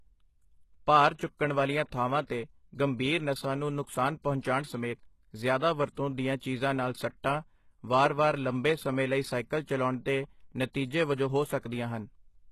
ਭਾਰ ਚੁੱਕਣ ਵਾਲੀਆਂ ਥਾਵਾਂ 'ਤੇ ਗੰਭੀਰ ਨਸਾਂ ਨੂੰ ਨੁਕਸਾਨ ਪਹੁੰਚਾਉਣ ਸਮੇਤ ਜ਼ਿਆਦਾ ਵਰਤੋਂ ਦੀਆਂ ਚੀਜ਼ਾਂ ਨਾਲ ਸੱਟਾਂ, ਵਾਰ-ਵਾਰ ਲੰਬੇ ਸਮੇਂ ਲਈ ਸਾਈਕਲ ਚਲਾਉਣ ਦੇ ਨਤੀਜੇ ਵਜੋਂ ਹੋ ਸਕਦੀਆਂ ਹਨ।